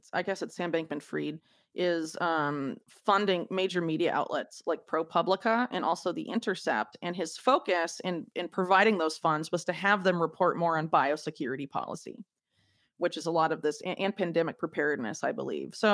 I guess it's Sam Bankman Fried, is um, funding major media outlets like ProPublica and also The Intercept. And his focus in, in providing those funds was to have them report more on biosecurity policy, which is a lot of this, and, and pandemic preparedness, I believe.